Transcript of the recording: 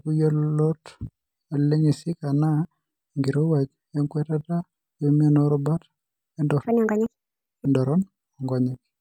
yiolot oleng eZika naa enkirowuaj, enkwetata, emion oorubat, oentoroni oonkonyek (Endoron oonkonyek)